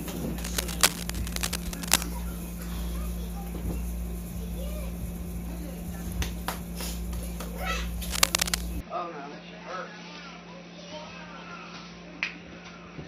Oh no, that hurts.